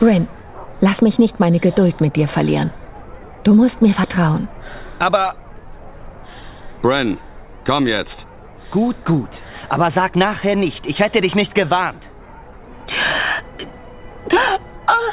Bryn, lass mich nicht meine Geduld mit dir verlieren. Du musst mir vertrauen. Aber... Bryn, komm jetzt. Gut, gut. Aber sag nachher nicht. Ich hätte dich nicht gewarnt.